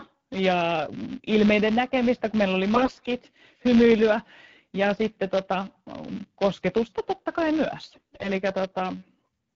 ja ilmeiden näkemistä, kun meillä oli maskit, hymyilyä ja sitten tota, kosketusta totta kai myös. Eli tota,